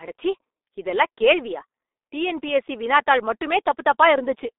அடச்சீ இதெல்லாம் கேள்வியா ?T N P S C வினாத்தாள் மட்டுமே தப்பு தப்பா இருந்துச்சு?